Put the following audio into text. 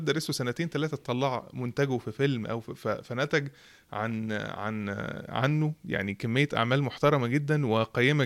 تدرسه سنتين ثلاثه تطلع منتجه في فيلم او فنتج عن عن عنه يعني كميه اعمال محترمه جدا وقيمه